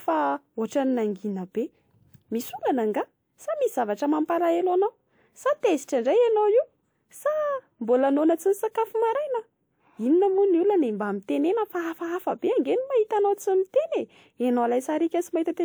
fa otrany nangina be, misy olana angaha? Sa misy zavatra mampalahelo anao? Sa tezitra indray enao io? Sa mbola noana tsy nisakafo maraina ?Inona moa ny olana? Mba mitenena fa hafahafa be ange ny mahita anao tsy miteny e. Enao ilay sarika sy mahita